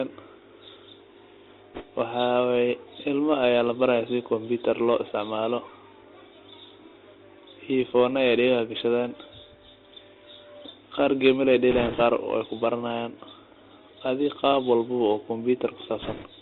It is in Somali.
waxa waye ilmo aya labaraya sida kombutar loisticmalo wax waye arfona ayey dagaha gashaden qar gemal ayey delayan qar wey iskaciyarian adhiga qaab walbo oo kombutar kusabsan